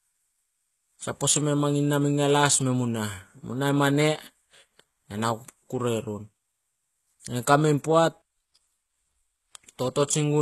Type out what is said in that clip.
Sapos emen mangin na men mangin na mui galas, men mu nah, mu nai mane ai na ku kure erun. Kame in poat totot sin